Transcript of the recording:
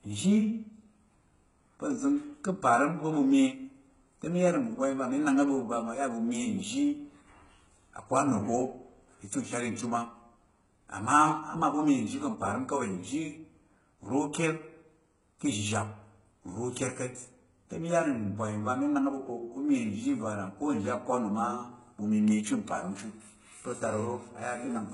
Nzhi pa̱ zəng ko ka̱ parəm va̱ ɓu mye te mi yar nbubwai va na mi nak á ɓu va̱ ɓu iya ɓu mye nzhi "akwano" ko chu nshatɗing chu ma. "Amma" amal pa̱ u mye nzhi pa̱ parəm kawai, nzhi nro ukyər ka̱ izhizhap, nro ukyer ka̱t. Te mi yar mbwai vəngva̱ mi nak á ɓu nvəngva̱ ko ɓu mye nzhi "akwano" ma i mye i chu mparəm chu te otarok ro yar chit nak